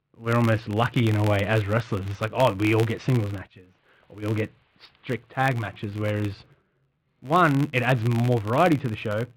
we're almost lucky in a way as wrestlers. It's like, oh, we all get singles matches, or we all get strict tag matches. Whereas one, it adds more variety to the show,